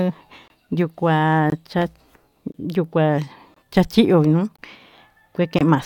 yukua cha yukua chachiyo nu kue ke'en ma